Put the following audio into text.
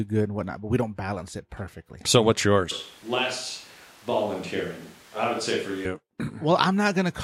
good and whatnot, but we don't balance it perfectly. So what's yours? Less volunteering, I would say for you. Well, I'm not going to